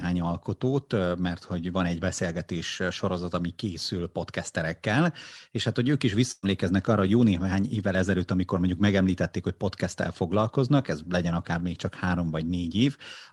néhány alkotót, mert hogy van egy beszélgetés sorozat, ami készül podcasterekkel, és hát hogy ők is visszaemlékeznek arra, hogy jó néhány évvel ezelőtt, amikor mondjuk megemlítették, hogy podcasttel foglalkoznak, ez legyen akár még csak három vagy négy év,